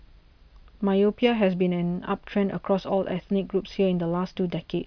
myopia has been on an uptrend across all ethnic groups here in the last two decades